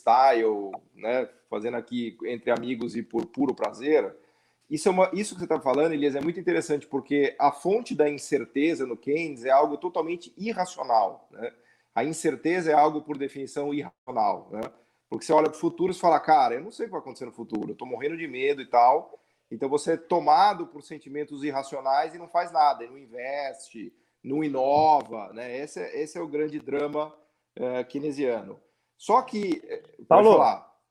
freestyle, né, fazendo aqui entre amigos e por puro prazer, isso, é uma, isso que você está falando, Elias, é muito interessante, porque a fonte da incerteza no Keynes é algo totalmente irracional. Né? A incerteza é algo, por definição, irracional. Né? Porque você olha para o futuro e fala, cara, eu não sei o que vai acontecer no futuro, eu estou morrendo de medo e tal. Então você é tomado por sentimentos irracionais e não faz nada, não investe, não inova. Né? Esse, é, esse é o grande drama é, keynesiano. Só que. Eh, Paulo, falar.